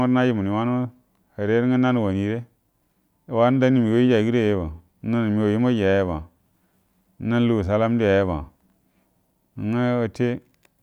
manə nayi muni wannə marə həre marə nanə munire wanə danəyu wigau ijai gudo ya yaba nunə migau imaija yaba nanə lugu salam ndə ya yaba nga wute